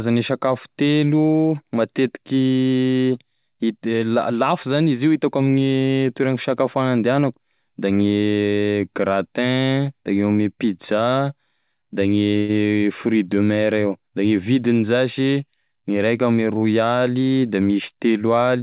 Karazane sakafo telo, matetiky hit- lafo zany izy io hitako ame toera fisakafoagna andehanako da gne gratin da gne pizza da gne fruit de mer io avao da e vidigny zash gne raiky ame roy aly da misy telo aly